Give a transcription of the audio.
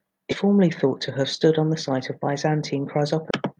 formerly thought to have stood on the site of Byzantine Chrysopolis.